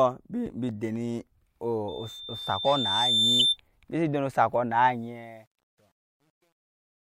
bi dɛn osackɔɔ naenyi tɔɔ kɛ bi kpa